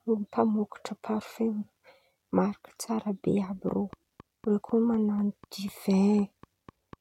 mpamôkatra parfin mariky tsara be àby in̈y irô, irô koa man̈ano divin,